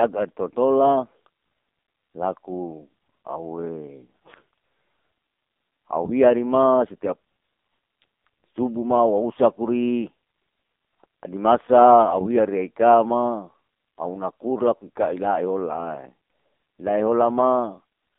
jaga toltola laku aue, au hiarima setiap subu ma wausa kuri, adi masa auria heikama au laku laku ikai holai, laihola ma